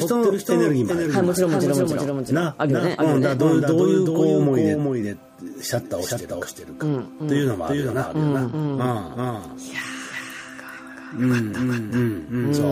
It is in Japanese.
ってる人のエネルギーも入るはいもちろんもちろんもちろんなあるよねうんだからどういうどういうこう思いでシャッターをしてるかうん、というのもあるよな。うん。うん、いやー、なんか、よかった。うん、